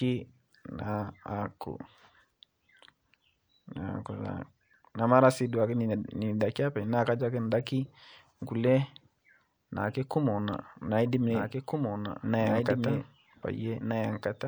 aku naaku taa marasi nenia daki apeny naakajo ndaki kule naake kumo naidim neya nkata payie